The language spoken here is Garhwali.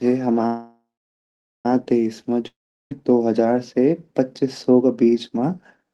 से हमे देश मा दो हज़ार से पच्चीस सो गा बीच मा